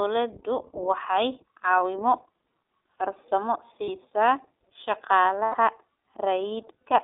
Dawladdu waxay caawimo farsamo siisaa shaqaalaha rayidka